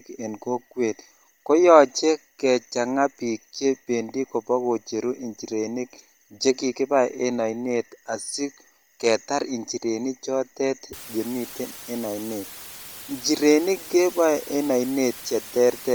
en kokwet ko yoche kechang'a biik chebendi kobokocheru njirenik chekikibai en oinet asiketar nchireni chotet chemiten en oinet, njirenik keboe en oinet cheterter,